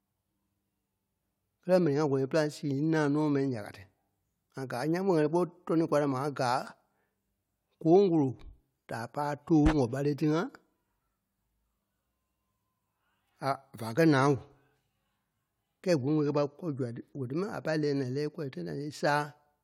Kɛ́lɛ m̀ɛni ŋá gɔ́lɔŋ é pîlaŋ sii naanɔ̃ mai nya ka tí. ŋa gaa nyaa kpîŋ ŋa lɛɛ kpɔ tɔɔni kwa da ma ŋa gáa gɔɔŋ kolo da a pa a too ŋɔɓáre tí ŋá a va kɛ̂ naa kɛ gooŋ koloi tí kɛ́ gba kɔ́ gwaai tí ma a lɛɛi naa é lɛ́ɛ kɔ̂i tãi da é sáa.